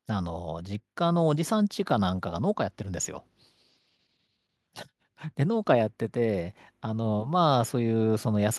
あの、実家のおじさん家かなんかが農家やってるんですよ。で、農家やってて、あの、まあ、そういう、その野